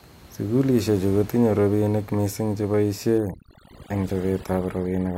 Sukulishechu kotinye robinik mising cheboishe eng chobet ab robinik